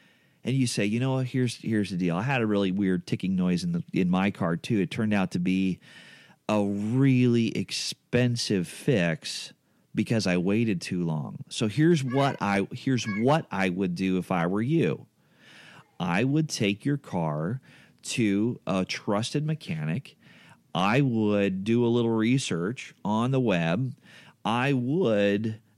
and you say, you know, here's here's the deal. I had a really weird ticking noise in the in my car too. It turned out to be a really expensive fix because I waited too long. So here's what I here's what I would do if I were you. I would take your car to a trusted mechanic. I would do a little research on the web. I would